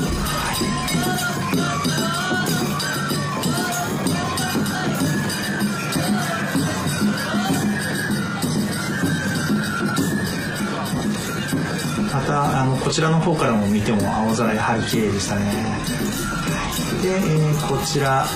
ねこちらの方からも見ても青空やはり綺麗でしたねで、えー、こちら